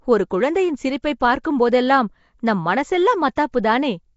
ஒரு குழந்தையின் சிரிப்பைப் பார்க்கும்போதெல்லாம், நம் மனசெல்லாம் மத்தாப்புதானே...